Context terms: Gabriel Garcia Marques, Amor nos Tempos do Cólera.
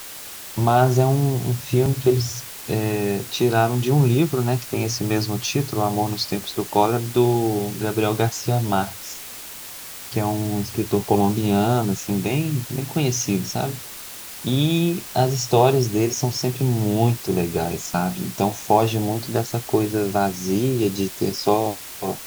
mas é um, um filme que eles é, tiraram de um livro, né, que tem esse mesmo título, Amor nos Tempos do Cólera, do Gabriel Garcia Marques, que é um escritor colombiano, assim, bem, bem conhecido, sabe? E as histórias dele são sempre muito legais, sabe? Então foge muito dessa coisa vazia de ter só